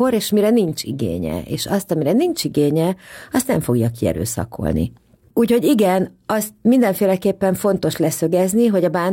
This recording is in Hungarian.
és mire nincs igénye. És azt, amire nincs igénye, azt nem fogja kierőszakolni. Úgyhogy igen, azt mindenféleképpen fontos leszögezni, hogy a